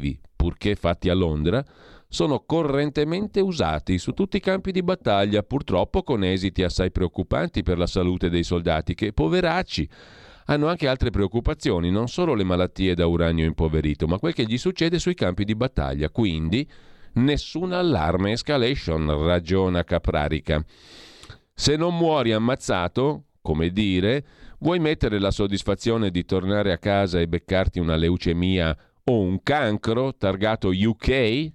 purché fatti a Londra, sono correntemente usati su tutti i campi di battaglia, purtroppo con esiti assai preoccupanti per la salute dei soldati che, poveracci, hanno anche altre preoccupazioni, non solo le malattie da uranio impoverito, ma quel che gli succede sui campi di battaglia. Quindi nessun allarme escalation, ragiona Caprarica. Se non muori ammazzato, come dire, vuoi mettere la soddisfazione di tornare a casa e beccarti una leucemia o un cancro targato UK?